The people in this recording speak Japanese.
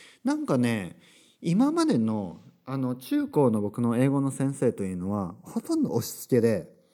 なんかね今までのあの中高の僕の英語の先生というのはほとんど押し付けで